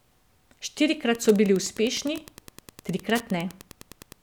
Štirikrat so bili uspešni, trikrat ne.